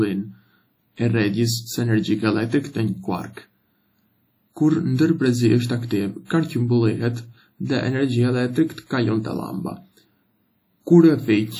e rrjedhës së energjisë elektrike në një qark. Kur ndërprerësi është aktiv, qarku mbyllet dhe energjia elektrike kalon te llamba. Kur e fik,